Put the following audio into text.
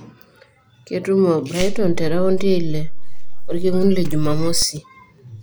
Ketumo o Brighton te raundi eile orkekun le jumamosi